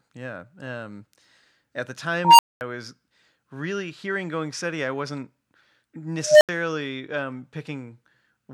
Yeah. Um, at the time was really hearing Going Steady, I wasn't necessarily um, picking